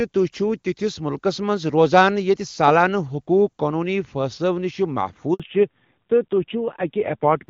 توہِہِ چھِو تِتھس مٗلكس منز روزان ییٚتہِ سالانہٕ حقوٗق قونوٗنی فٲصلَو نِش محفوٗظ چھِ تہٕ ت٘ہہِ چھِو اَکہِ ایپارٹمینٹ